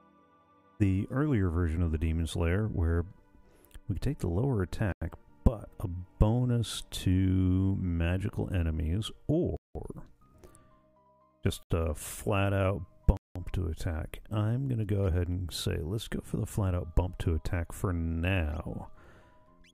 the earlier version of the Demon Slayer, where we could take the lower attack, but a bonus to magical enemies or just a flat out bump to attack. I'm going to go ahead and say let's go for the flat out bump to attack for now